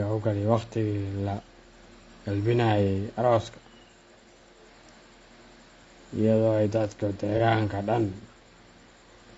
u galay waqtigii la galbinayay arooska, iyadoo ay dadkii deegaanka dhan